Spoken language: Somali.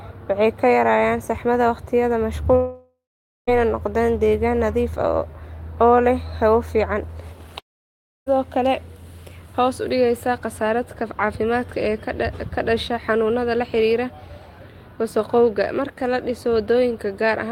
waxaa ka yaraanaya saxmadda waqtiyada mashquulka waxayna noqdaan deegaan nadiif ah oo leh hawo fiican. sidoo kale hoos u dhigtaa kharashaadka caafimaadka ee ka dhasha xanuunada la xiriira wasakhowga. Marka la dhiso waddooyin gaar ah